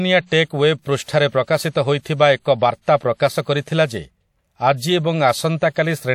take web ପୃଷ୍ଠାରେ ପ୍ରକାଶିତ ହୋଇଥିବା ଏକ ବାର୍ତ୍ତା ପ୍ରକାଶ କରିଥିଲା ଯେ ଆଜି ଏବଂ ଆସନ୍ତାକାଲି ଶ୍ରେଣୀ